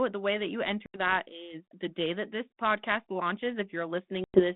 The way that you enter that is the day that this podcast launches. If you're listening this